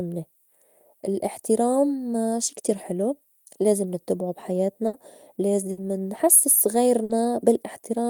الأحترام شي كتير حلو لازم نتّبعو بحياتنا، لازم نحسّس غيرنا بالإحترام